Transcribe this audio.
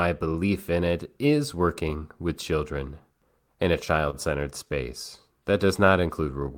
belief in it is working with children in a child-centered space. That does not include